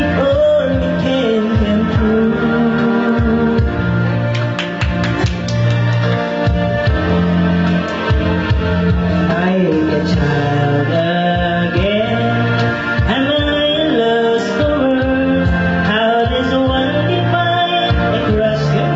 before it can come true. I ain't a child again. Am I lost for words? How does one define a cross